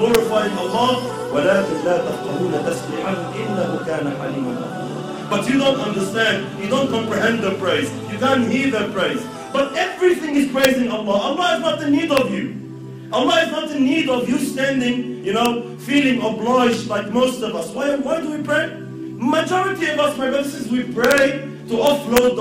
glorifying Allah. وَلَا تَفْقَهُونَ تَسْبِحًا إِنَّهُ كَانَ حَلِيمًا but you don't understand, you don't comprehend the praise, you can not hear the praise. But everything is praising Allah. Allah is not in need of you. Allah is not in need of you standing, you know, feeling obliged like most of us. Why, why do we pray? Majority of us, my brothers, we pray to offload the